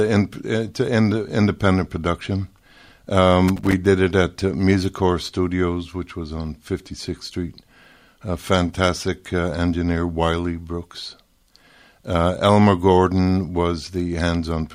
the in, uh, to independent production. Um, we did it at uh, Musicore Studios, which was on 56th Street. A fantastic uh, engineer, Wiley Brooks. Uh, Elmer Gordon was the hands on